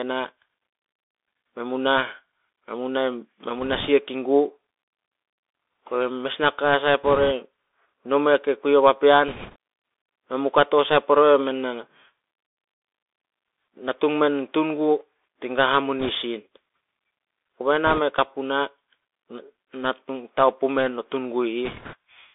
na. Men mu nah, men mu na siek in gu, kobe mes naka sai pore nome kei kui yo papean, me mu kato sai pore be men natung men tungun tin ga hamunisin. Kobe na mei ka puna taop pumen tun gu ih.